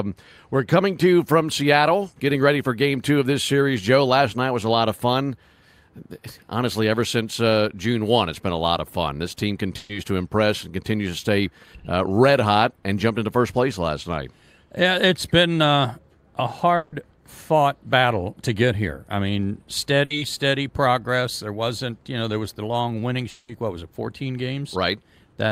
we're coming to you from Seattle, getting ready for game two of this series. Joe, last night was a lot of fun. Honestly, ever since uh, June 1, it's been a lot of fun. This team continues to impress and continues to stay uh, red hot and jumped into first place last night. Yeah, it's been uh, a hard fought battle to get here. I mean, steady, steady progress. There wasn't, you know, there was the long winning streak. What was it, 14 games? Right.